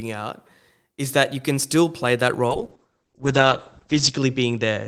out is that you can still play that role without physically being there